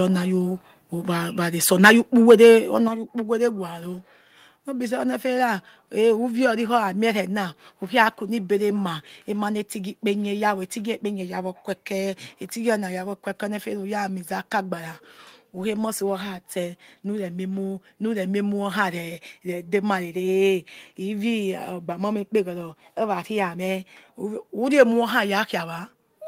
or onayowa waretse or nayonkuwere awukpu were waror nobe say onu efara eh who viori khe ora mierena ukhei kunigbere ma ema netighi kpenie yawo etigie ikpenie yawo queke etigie ana yawo queke onefera whora miza aka gbaran ukiewosi ruyor khatse nure mie mu nure mie mu yor khare demarere eh ivie ogbo mameh ikpegoro oraria meh who ru emuyor khara khiwa